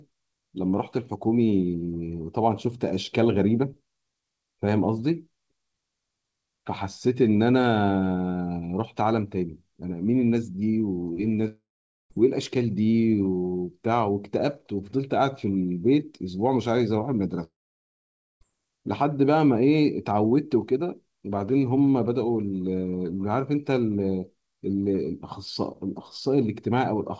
لما رحت الحكومي طبعا شفت اشكال غريبه فاهم قصدي فحسيت ان انا رحت عالم تاني انا مين الناس دي وايه الناس وايه الاشكال دي وبتاع واكتئبت وفضلت قاعد في البيت اسبوع مش عايز اروح المدرسه لحد بقى ما ايه اتعودت وكده وبعدين هم بدأوا ال- اللي عارف انت ال- ال- الاخصائي الاخصائي الاجتماعي او